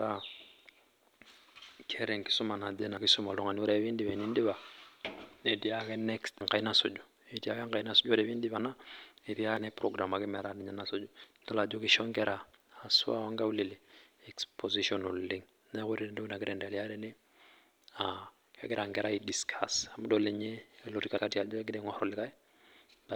keeta enkisuma naisum oltung'ani ore ake piin'dip etii ake engae nasuju etii ake engae nasuju ore piin'dip ena etii ake naiprogramaki peesuju idol ajo keisho ngera aswa oo ngaulele exposition oleng' neaku ore entoki nagira aendelea tene naa kegira ngera aidiscuss idol ninye ele otii katikati ajo kegia aingur